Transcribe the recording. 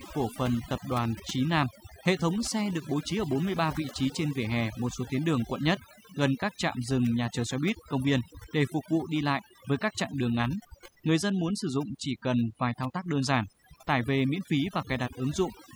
Cổ phần Tập đoàn Chí Nam, hệ thống xe được bố trí ở 43 vị trí trên vỉa hè một số tuyến đường quận nhất, gần các trạm rừng, nhà chờ xe buýt, công viên để phục vụ đi lại với các chặng đường ngắn. Người dân muốn sử dụng chỉ cần vài thao tác đơn giản, tải về miễn phí và cài đặt ứng dụng